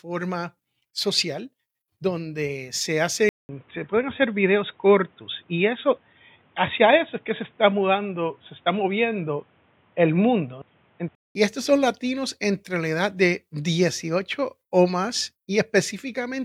plataforma social donde se hacen, se pueden hacer videos cortos y eso, hacia eso es que se está mudando, se está moviendo el mundo. Y estos son latinos entre la edad de 18 o más y específicamente